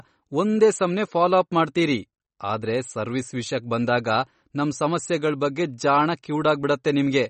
ಒಂದೇ ಸಮ್ನೇ follow up ಮಾಡ್ತೀರಿ ಆದ್ರೆ ಸರ್ವಿಸ್ ವಿಷ್ಯಕ್ ಬಂದಾಗ, ನಮ್ ಸಮಸ್ಯೆಗಳ್ ಬಗ್ಗೆ ಜಾಣ ಕಿವುಡಾಗ್ಬಿಡತ್ತೆ ನಿಮ್ಗೆ,